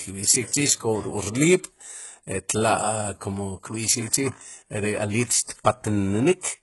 chi'xk'ob'ruk'wu rliib' tla'kum kb'i'xik chi' ri aliit tpatnxik,